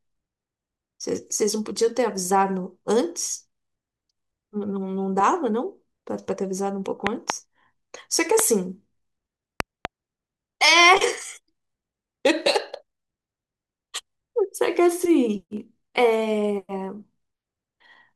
Vocês não podiam ter avisado antes? Não, não não dava, não? Pra, pra ter avisado um pouco antes? Só que assim. É! Só que assim. É,